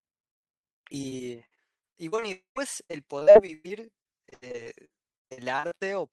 Y, y bueno, y después el poder vivir eh, del arte o